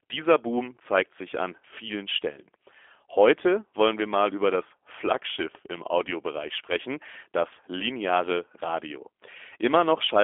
Dieser Boom zeigt sich an vielen Stellen. Heute wollen wir mal über das Flaggschiff im Audiobereich sprechen, das lineare Radio. Immer noch schalten